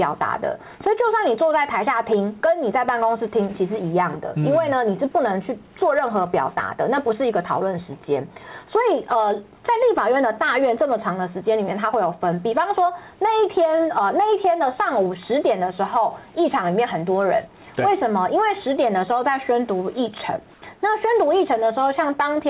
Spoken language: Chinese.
表达的。所以就算你坐在台下听，跟你在办公室听其实一样的，因为呢，你是不能去做任何表达的。那不是一个讨论时间。所以呃，在立法院的大院这么长的时间里面，它会有分。比方说那一天呃那一天的上午十点的时候，议场里面很多人，为什么？因为十点的时候在宣读议程。那宣读议程的时候，像当天